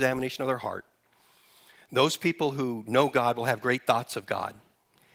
of their heart, those people who know God will have great thoughts of God,